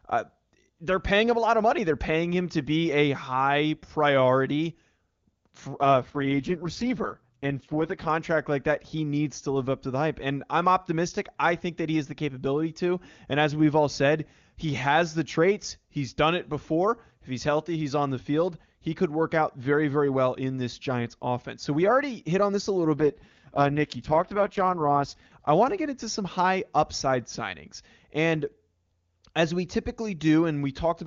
uh, they're paying him a lot of money. They're paying him to be a high priority f- uh, free agent receiver. And with a contract like that, he needs to live up to the hype. And I'm optimistic. I think that he has the capability to. And as we've all said, he has the traits. He's done it before. If he's healthy, he's on the field he could work out very, very well in this Giants offense. So we already hit on this a little bit. Uh, Nick, you talked about John Ross. I want to get into some high upside signings. And as we typically do, and we talked